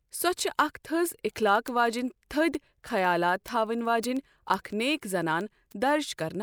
سۄ چھےٚ اکھ تٔھز اخلاق واجِنۍ تٔھدۍ خیالات تھاون واجینۍ اكھ نیک زنان درج كرنہٕ